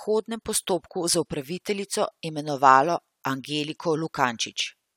predhodnem postopku za upraviteljico imenovalo Angeliko Lukančič.